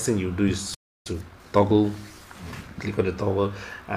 thing you do is to toggle click on the toggle and